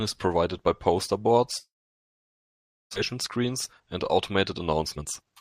is provided by poster boards, information screens and automated announcements.